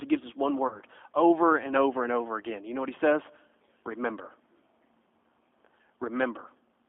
He gives us one word over and over and over again. You know what he says? Remember. Remember.